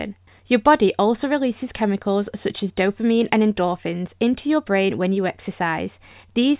Your body also releases chemicals such as dopamine and endorphins into your brain when you exercise. These